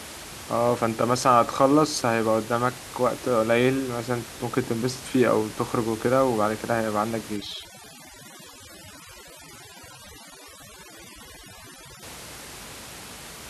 اه فانت مثلا هتخلص هيبقى قدامك وقت قليل مثلا ممكن تنبسط فيه او تخرج وكده وبعد كده هيبقى عندك جيش